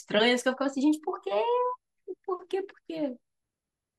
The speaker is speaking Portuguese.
estranhas, que eu ficava assim, gente, por quê? Por quê? Por quê?